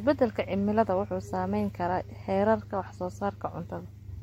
Isbedelka cimilada wuxuu saameyn karaa heerarka wax soo saarka cuntada.